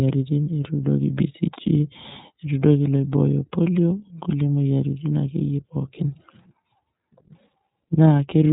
moyiaritin , etuudoki bcg etuudoki ilo oibooyo polio o kulie moyiaritin ake yie pookin, naa ketudo